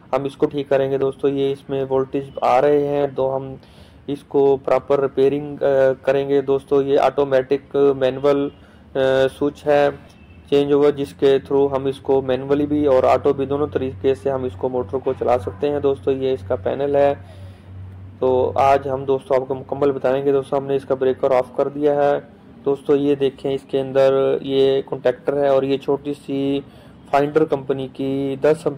हम इसको ठीक करेंगे दोस्तों ये इसमें वोल्टेज आ रहे हैं तो हम इसको प्रॉपर रिपेयरिंग करेंगे दोस्तों ये ऑटोमेटिक मैनुअल स्विच है चेंज ओवर जिसके थ्रू हम इसको मैनुअली भी और ऑटो भी दोनों तरीके से हम इसको मोटर को चला सकते हैं दोस्तों ये इसका पैनल है तो आज हम दोस्तों आपको मुकम्मल बताएंगे दोस्तों हमने इसका ब्रेकर ऑफ़ कर दिया है दोस्तों ये देखें इसके अंदर ये कॉन्टेक्टर है और ये छोटी सी फाइंडर कंपनी की 10